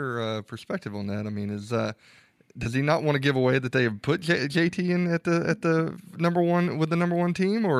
your uh, perspective on that. I mean, is does he not want to give away that they have put J- JT in at the at the number one with the number one team, or